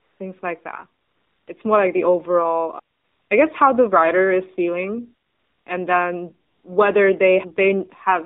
things like that. It's more like the overall, I guess, how the writer is feeling, and then whether they they have